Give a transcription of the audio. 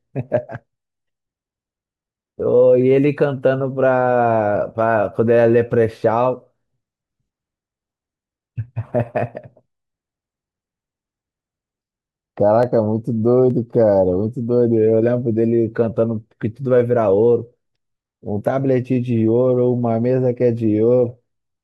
Ô, E ele cantando pra, pra quando ele é Leprechaun. Caraca, muito doido, cara, muito doido. Eu lembro dele cantando que tudo vai virar ouro. Um tablet de ouro, uma mesa que é de ouro.